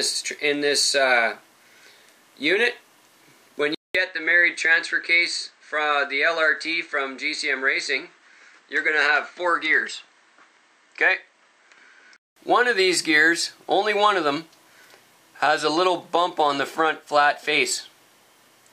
this in this uh, unit. When you get the married transfer case from uh, the LRT from GCM Racing, you're going to have four gears. Okay? One of these gears, only one of them, has a little bump on the front flat face.